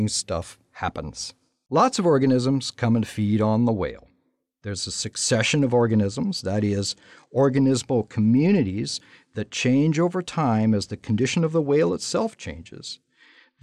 stuff happens. Lots of organisms come and feed on the whale. There's a succession of organisms, that is, organismal communities that change over time as the condition of the whale itself changes,